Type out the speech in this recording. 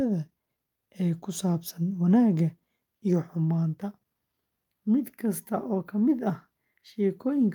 ee ku saabsan wanaagga iyo xumaanta. Mid kasta oo ka mid ah sheekooyinkan